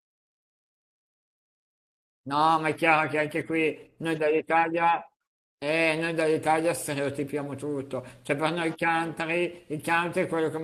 No, ma è chiaro che anche qui noi dall'Italia, eh, noi dall'Italia stereotipiamo tutto. Cioè per noi il country, il country è quello con